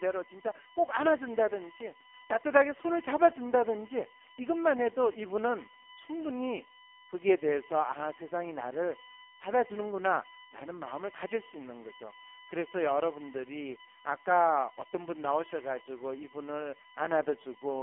그대로 진짜 꼭 안아준다든지 따뜻하게 손을 잡아준다든지 이것만 해도 이분은 충분히 거기에 대해서 아 세상이 나를 받아주는구나 라는 마음을 가질 수 있는 거죠. 그래서 여러분들이 아까 어떤 분 나오셔가지고 이분을 안아도 주고